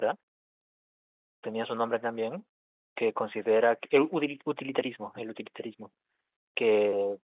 tenía su nombre también, que considera que- el util- utilitarismo, el utilitarismo, que,